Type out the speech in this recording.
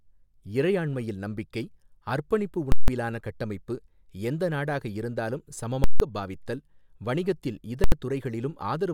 இறையாண்மையில் நம்பிக்கை, அர்ப்பணிப்பு உணர்விலான கட்டமைப்பு, எந்த நாடாக இருந்தாலும் சமமாகப் பாவித்தல் வணிகத்தில் இதர துறைகளிலும் ஆதரவு